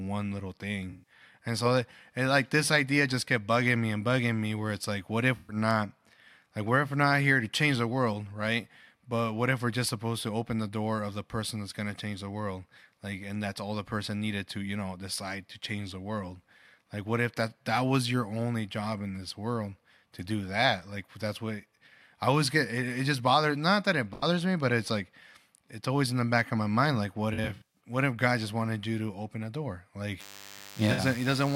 one little thing? And so, it, it, like, this idea just kept bugging me and bugging me, where it's like, what if not, like, what if we're not here to change the world, right? But what if we're just supposed to open the door of the person that's gonna change the world? Like, and that's all the person needed to, you know, decide to change the world like, what if that that was your only job in this world to do that? Like, that's what I always get. It, it just bothers. Not that it bothers me, but it's like it's always in the back of my mind. Like, what if what if God just wanted you to open a door? Like, he yeah. doesn't he doesn't